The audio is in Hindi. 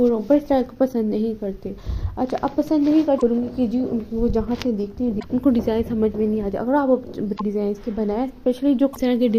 वो रोमपर स्टाइल को पसंद नहीं करते अच्छा अब पसंद नहीं करते बोलूँगी कि जी उनको जहाँ से देखते हैं उनको डिज़ाइन समझ में नहीं आते अगर आप बच्चों डिज़ाइन के बनाए स्पेशली जो तरह के